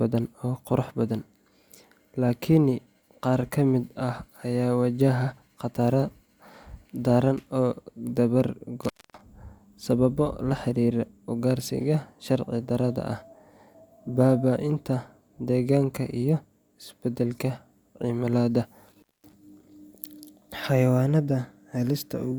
badan oo qurux badan, laakiin qaar ka mid ah ayaa wajahaya khatar daran oo dabar sababo la xiriira ugaarsiga sharci darrada ah, baabi’inta deegaanka, iyo isbeddelka cimilada. Xayawaanada halista ugu